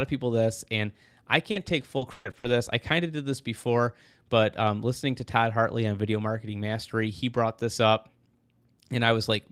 of people this, and I can't take full credit for this. I kind of did this before, but um, listening to Todd Hartley on Video Marketing Mastery, he brought this up, and I was like,